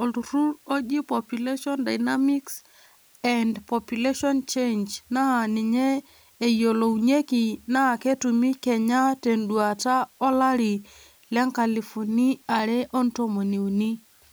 olturrurr oji Population Dynamics and Population Change naa ninye eyiolounyeki naa ketumi kenya tenduaata olari le nkalifuni are otomoniuni.